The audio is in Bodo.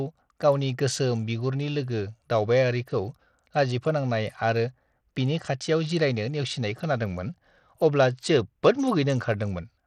गावनि गोसोम बिगुरनि लोगो-दावबायारिखौ लाजिफोनांनाय आरो बिनि खाथियाव जिरायनो नेवसिनाय खोनादोंमोन, अब्ला जोबोद मुगैनो ओंखारदोंमोन!